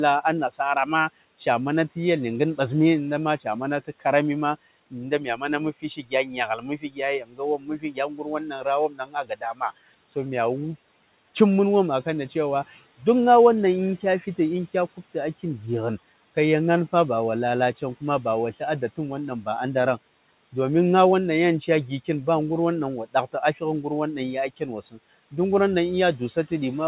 nasara ma ca manda tə yel gən ɓasmi, ngən da ca karami, mya manda mə fi shi gya nyagnal mə fi gya yanga wopm mə fi gərwon dang ra: wopm a ga dama, to mya wul mən wopm a kan da cewa duk gna won dang kya ku:b tə a kin gingən ba wo lalacen kuma ba wo slə a datəm won dang ba a ndarang. Domin ŋa:won yan ca gi:kin ba ngərwon dang ya ken wos duk ngərwon yan dosatə mya